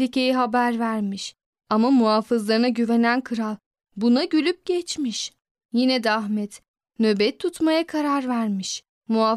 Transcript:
tehlikeyi haber vermiş ama muhafızlarına güvenen kral Buna gülüp geçmiş. Yine de Ahmet nöbet tutmaya karar vermiş.